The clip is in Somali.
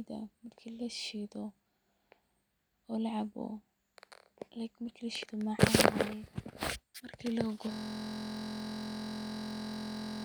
markii lashiido oo lacaabo, like markii lashiido macaan waye, markii lagoosto